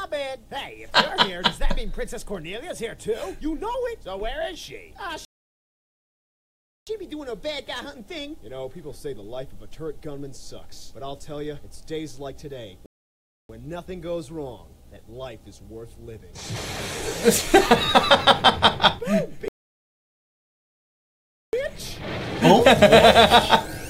my bad. Hey, if you're here, does that mean Princess Cornelia's here too? You know it. So where is she? Ah, uh, she be doing her bad guy hunting thing. You know, people say the life of a turret gunman sucks. But I'll tell you, it's days like today when nothing goes wrong that life is worth living. oh, bitch! Oh, bitch.